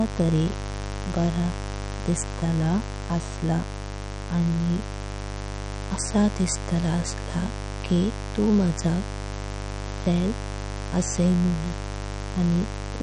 तरी बरा। दिसतला असला आणि